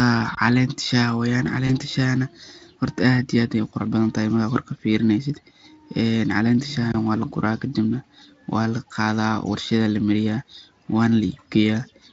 calenta shaha weyan calenta shahana horta aad iyo aad ayey uqurux badantahay marka kor kafirineysid ee calenta shaha walagura kadibna walaqada oo warshada lamariya wana laiib geya